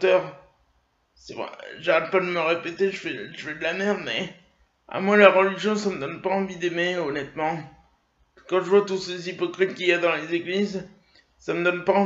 d'auteur. C'est vrai, j'arrête pas de me répéter, je fais, je fais de la merde, mais à moi la religion ça me donne pas envie d'aimer, honnêtement. Quand je vois tous ces hypocrites qu'il y a dans les églises, ça me donne pas